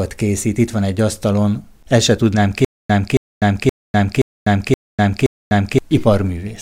készít. Itt van egy asztalon, el se tudnám Iparművész.